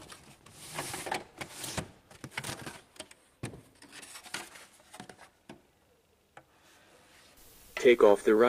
Take off the